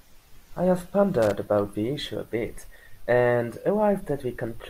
I have pondered about the issue a bit and arrived at the conclusion